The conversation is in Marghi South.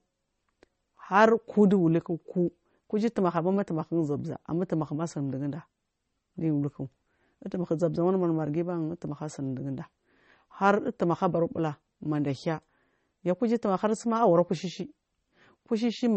har kuɗuguhuku kuji utumahu utumahu ban ma zabzab utumahu asun mduguda duyiluku utumahu asun mɗuguda duyiluku utumaku zab zar wandumur marghi ba utumahu asun mduguda har utumahu abar bula madda hiya yak uji utumahurma uwara kushihsi kushi